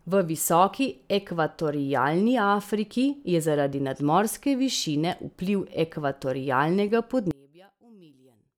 V Visoki ekvatorialni Afriki je zaradi nadmorske višine vpliv ekvatorialnega podnebja omiljen.